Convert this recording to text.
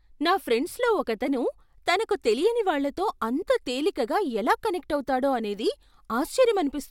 నా ఫ్రెండ్స్లో ఒకతను తనకు తెలియని వాళ్ళతో అంత తేలికగా ఎలా కనెక్ట్ అవుతాడో అనేది ఆశ్చర్యమనిపిస్తుంది.